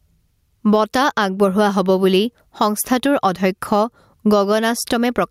বঁটা আগবঢ়োৱা হব বুলি সংস্থাটোৰ অধ্যক্ষ গগণাষ্টমে